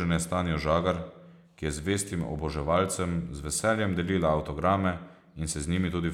s Tanjo Žagar, ki je zvestim oboževalcem z veseljem delila avtograme in se z njimi tudi